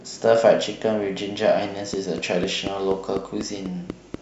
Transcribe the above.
Stir Fried Chicken with Ginger Onions IS A Traditional Local Cuisine